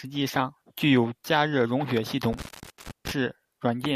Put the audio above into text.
际上“具有加热融雪系统是“软件